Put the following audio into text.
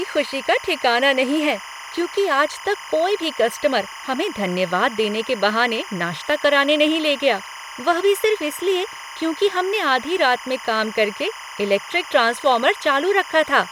खुशी का ठिकाना नहीं है, क्योंकि आज तक कोई भी कस्टमर हमें धन्यवाद देने के बहाने नाश्ता कराने नहीं ले गया, वह भी सिर्फ इसलिए, क्योंकि हमने आधी रात में काम करके इलेक्ट्रिक ट्रांसफ़ॉर्मर चालू रखा था।